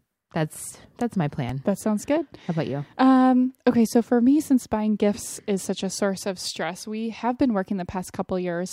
that's that's my plan. That sounds good. How about you? Um, okay, so for me, since buying gifts is such a source of stress, we have been working the past couple years